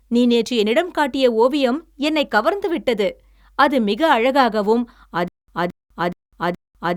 நீ நேற்று என்னிடம் காட்டி ஓவியம் என்னைக் கவர்ந்து விட்டது. அது மிக அழகாகவும், அதிக இருந்தது.